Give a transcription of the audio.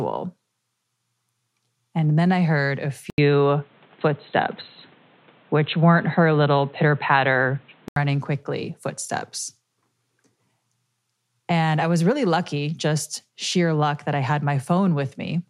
And then I heard a few footsteps, which weren't her little pitter patter, running quickly footsteps. And I was really lucky, just sheer luck, that I had my phone with me.